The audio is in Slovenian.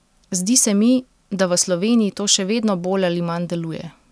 Zdi se mi, da v Sloveniji to še vedno bolj ali manj deluje.